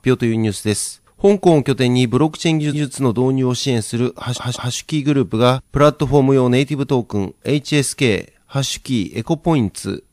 表というニュースです。香港を拠点にブロックチェーン技術の導入を支援するハッシュキーグループが、プラットフォーム用ネイティブトークン HSK、ハッシュキー、エコポインツ、